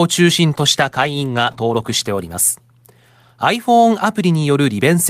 を中心とした会員が登録しております。iPhone アプリによる利便性